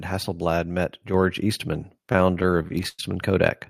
Hasselblad met George Eastman, founder of Eastman Kodak.